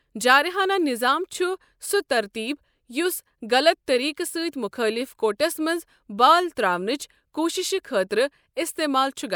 جارحانہ نظام چھُ سۄ ترتیٖب یُس غلط طریقہٕ سۭتۍ مُخٲلف کورٹس منٛز بال تراونٕچ کوٗششہِ خٲطرٕ استعمال چھُ